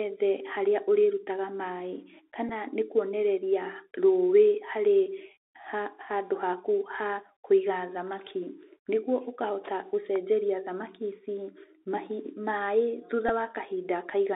wethe harĩa ũrĩrutaga maaĩ, kana nĩ kwonoreria rũĩ, harĩ handũ haku hakũiga thamaki, nĩguo ũkahota gũcenjeria thamaki ici mahi maaĩ thutha wa kahinda kaigana